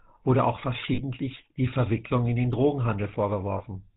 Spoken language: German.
wurde auch verschiedentlich die Verwicklung in den Drogenhandel vorgeworfen.